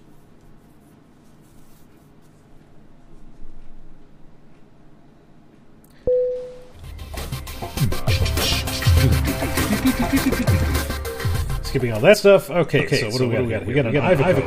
Skipping all that stuff. Okay, so what do we got here? We got an Iveco.